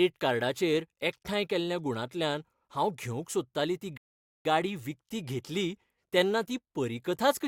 कार्डाचेर एकठांय केल्ल्या गुणांतल्यान हांव घेवंक सोदताली ती गाडी विकती घेतली तेन्ना ती परीकथाच